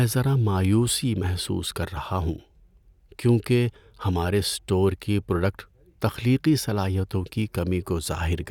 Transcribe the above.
ذرا مایوسی محسوس کر رہا ہوں کیونکہ ہمارے اسٹور کی پروڈکٹ تخلیقی صلاحیتوں کی کمی کو ظاہر